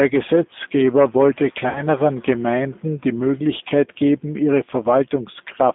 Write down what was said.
Der Gesetzgeber wollte kleineren Gemeinden die Möglichkeit geben, ihre Verwaltungskraft